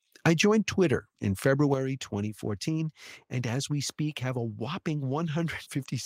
I joined Twitter in February 2014, and as we speak, have a whopping 157